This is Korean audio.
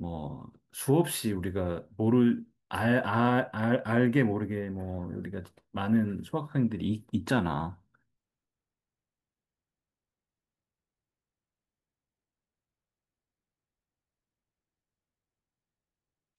뭐 수없이 우리가 모를 알, 알, 알, 알게 모르게 뭐 우리가 많은 소확행들이 있- 있잖아.